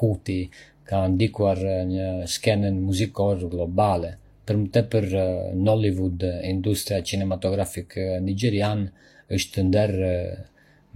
Kuti, ka ndikuar në skenën muzikore globale. Për më tepër, Nollywood, industria kinematografike nigeriane, është ndër